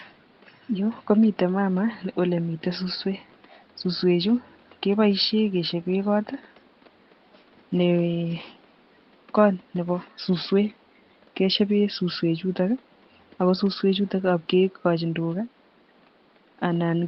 Yu komiten mama oemitei suswek. Suswek chu akeboishe keshebe kotnebo suswek. Ako suswechutok ,ngab kekochin tuka anan